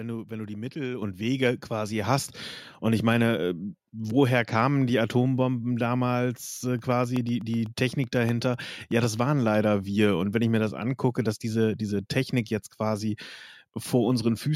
wenn du, wenn du die Mittel und Wege quasi hast, und ich meine, äh, woher kamen die Atombomben damals äh, quasi, die, die Technik dahinter? Ja, das waren leider wir. Und wenn ich mir das angucke, dass diese, diese Technik jetzt quasi vor unseren